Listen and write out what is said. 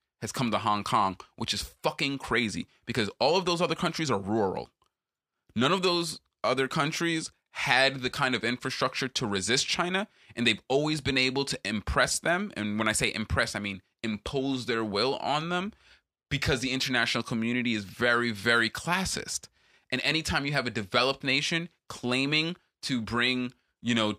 has come to Hong Kong, which is fucking crazy because all of those other countries are rural. None of those other countries had the kind of infrastructure to resist China, and they've always been able to impress them. And when I say impress, I mean impose their will on them because the international community is very, very classist. And anytime you have a developed nation claiming to bring you know,